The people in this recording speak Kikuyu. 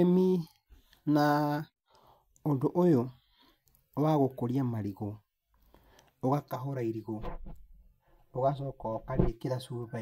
Ũrĩmi na ũndũ ũyũ wa gũkũria marigũ, ũgakahũra irigũ, ũgacoka ũkarĩkĩra cuba-inĩ,